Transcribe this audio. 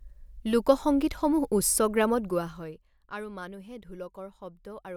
লোকসঙ্গীতসমূহ উচ্চগ্ৰামত গোৱা হয় আৰু মানুহে ঢোলকৰ শব্দ